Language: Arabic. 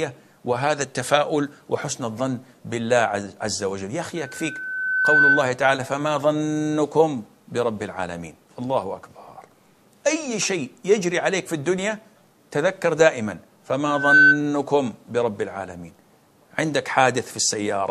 وهذا التفاؤل وحسن الظن بالله عز وجل يا أخي يكفيك قول الله تعالى فما ظنكم برب العالمين الله أكبر أي شيء يجري عليك في الدنيا تذكر دائما فما ظنكم برب العالمين عندك حادث في السيارة